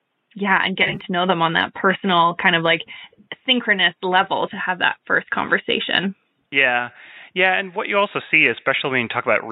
Yeah. And getting to know them on that personal kind of like synchronous level to have that first conversation. Yeah. Yeah. And what you also see, especially when you talk about